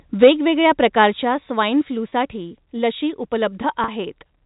वेगवेगळ्या प्रकारच्या स्वाईन फ्लूसाठी लशी उपलब्ध आहेत.